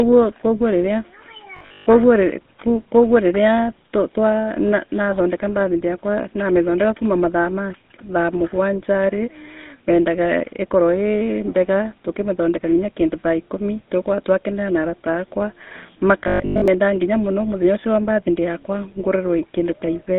Koguo riria koguo riria nanthondeka birthday yakwa namithondeka kuuma mathaa ma thaa mugwanja mendaga ikorwe ii mbega tukimithondeka nginya thaa ikumi. tugikawo twakenanira na arataakwa. Makanimendaga munio muthenya ucio wa birthday yakwa ngurirwe kindu ta i